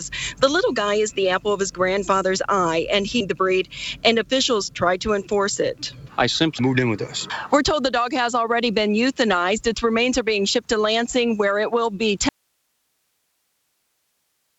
Texas. The little guy is the apple of his grandfather's eye, and he the breed, and officials tried to enforce it. I simply moved in with us. We're told the dog has already been euthanized. Its remains are being shipped to Lansing, where it will be tested